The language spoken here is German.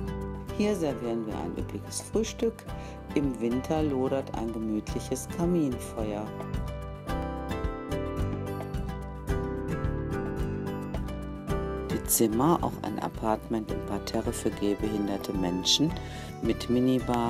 Hier servieren wir ein üppiges Frühstück. Im Winter lodert ein gemütliches Kaminfeuer. Zimmer, auch ein Apartment im Parterre für gehbehinderte Menschen mit Minibar,